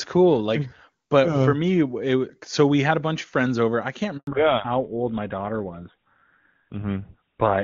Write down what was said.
cool. Like, but for me, it, so we had a bunch of friends over. I can't remember yeah. how old my daughter was, mm-hmm. but